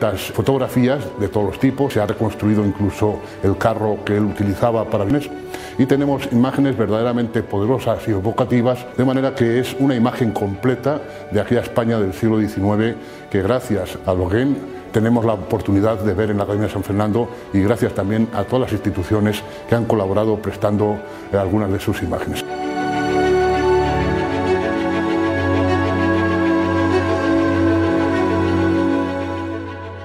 fotografías de todos los tipos, se ha reconstruido incluso el carro que él utilizaba para poblaciones y tenemos imágenes verdaderamente poderosas y evocativas, de manera que es una imagen completa de aquella España del siglo XIX que gracias a Loguen tenemos la oportunidad de ver en la Academia de San Fernando y gracias también a todas las instituciones que han colaborado prestando algunas de sus imágenes.